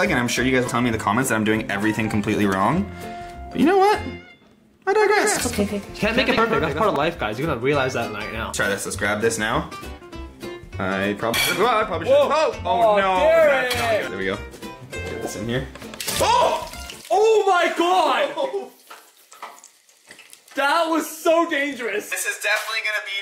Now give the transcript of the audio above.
like, and I'm sure you guys will tell me in the comments that I'm doing everything completely wrong. But you know what? I digress. okay. You can't make it perfect. That's part of life, guys. You're gonna realize that right now. Let's try this. Let's grab this now. I probably. Well, I probably should. Oh, oh, no! There, there we go. Get this in here. Oh! Oh my god! Oh, that was so dangerous. This is definitely gonna be